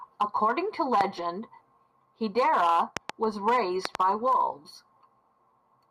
According to legend Hidehira was raised by wolves.